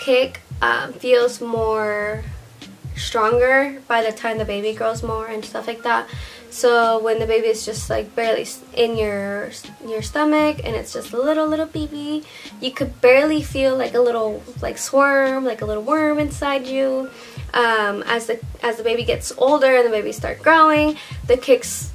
kick um, feels more stronger by the time the baby grows more and stuff like that so when the baby is just like barely in your your stomach and it's just a little little baby, you could barely feel like a little like swarm, like a little worm inside you. Um, as the as the baby gets older and the baby start growing, the kicks